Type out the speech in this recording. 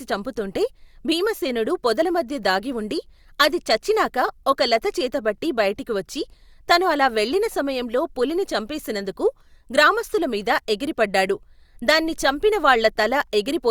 చంపుతుంటే భీమసేనుడు పొదల మధ్య దాగిఉండి, అది చచ్చినాక ఒకలత చేతబట్టి బయటికి వచ్చి, తను అలావెళ్లిన సమయంలో పులిని చంపేసినందుకు గ్రామస్తులమీద ఎగిరిపడ్డాడు.దాన్ని చంపిన వాళ్ల తల ఎగిరి